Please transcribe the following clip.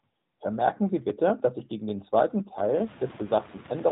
Vermerken Sie bitte, dass ich gegen den zweiten Teil des besagten